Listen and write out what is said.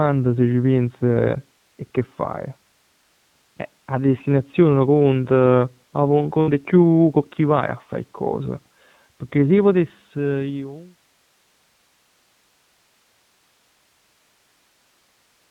si c' piens è che fai. 'A destinazion cont, ma cont 'e chiù cu chi vaj a fa 'e cos. Pecchè si ij putess ji ovunque voglio nel mondo ij nun scegliess 'na metropoli